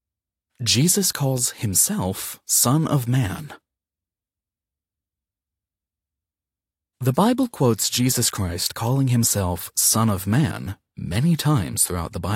Jesus calls himself Son of Man. The Bible quotes Jesus Christ calling himself Son of Man many times throughout the